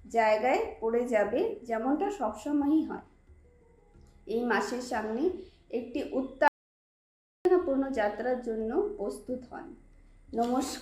জায়গায় পড়ে যাবে যেমনটা সবসময়ই হয় এই মাসের সামনে একটি উত্তাল উত্তেজনাপূর্ণ যাত্রার জন্য প্রস্তুত হন নমস্কার